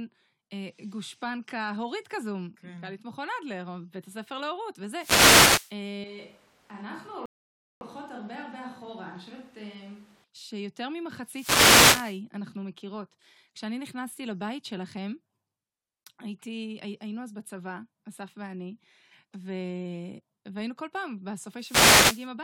אה, גושפנקה הורית כזו, כן. מנכ"לית כן. מכון אדלר, בית הספר להורות וזה. אה, אנחנו הולכות הרבה הרבה אחורה, אני חושבת אה, שיותר ממחצית מחיי אנחנו מכירות. כשאני נכנסתי לבית שלכם, הייתי, היינו אז בצבא, אסף ואני, ו... והיינו כל פעם, בסופי שבוע, כשהיינו מגיעים